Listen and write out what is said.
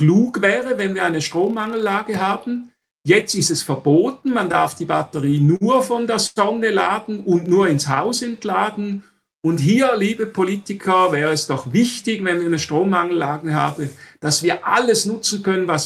klug wäre, wenn wir eine Strommangellage haben. Jetzt ist es verboten, man darf die Batterie nur von der Sonne laden und nur ins Haus entladen. Und hier, liebe Politiker, wäre es doch wichtig, wenn wir eine Strommangellage haben, dass wir alles nutzen können, was